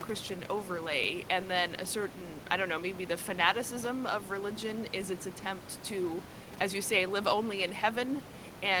Christian overlay. And then a certain, I don't know, maybe the fanaticism of religion is its attempt to, as you say, live only in heaven